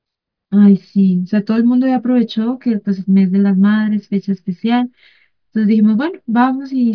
ay sí, o sea, todo el mundo ya aprovechó que pues el mes de las madres, fecha especial. Entonces dijimos, bueno, vamos y